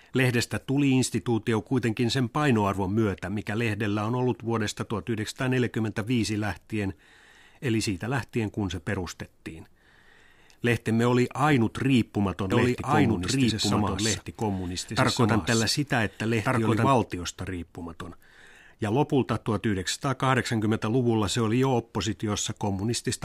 Lehdestä tuli instituutio kuitenkin sen painoarvon myötä, mikä lehdellä on ollut vuodesta 1945 lähtien – eli siitä lähtien kun se perustettiin. Lehtemme oli ainut riippumaton lehti kommunistisessa maassa. Tarkoitan tällä sitä, että lehti oli valtiosta riippumaton. Ja lopulta 1980-luvulla se oli jo oppositiossa kommunistista